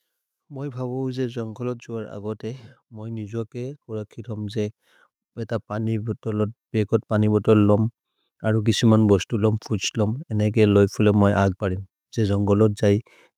मोइ भवौ जे जन्ग्गलत् जोअर् अगते मोइ निजो के कुर कितम् जे बेत पनि बोतोलत् पेकत् पनि बोतोल् लोम् अरु। किसि मन् बोस्तु लोम् फुज्त् लोम् एनेके लोइफुले मोइ अग् परेम् जे जन्ग्गलत् जै